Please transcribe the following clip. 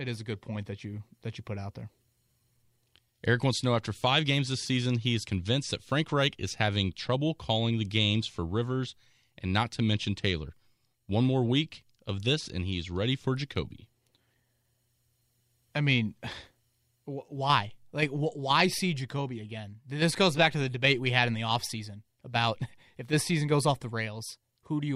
it is a good point that you that you put out there. Eric wants to know after five games this season, he is convinced that Frank Reich is having trouble calling the games for Rivers and not to mention Taylor. One more week of this and he is ready for Jacoby. I mean, why? Like, why see Jacoby again? This goes back to the debate we had in the offseason about if this season goes off the rails, who do you